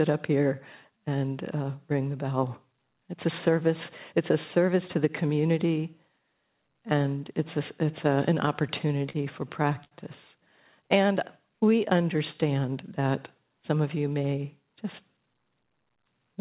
up here and uh, ring the bell. It's a service. It's a service to the community, and it's a, it's a, an opportunity for practice. And we understand that some of you may just